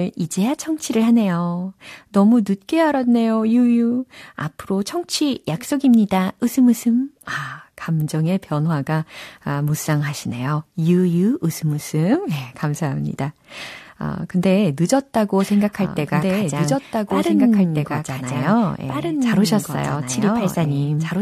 이제야 청취를 하네요. 너무 늦게 알았네요, 유유. 앞으로 청취 약속입니다. 웃음 웃음. 아, 감정의 변화가 아, 무쌍하시네요. 유유 웃음 웃음. 예, 네, 감사합니다. 아, 근데 늦었다고 생각할 때가 가장 빠른 거잖아요. 예, 잘 오셨어요. 7284님.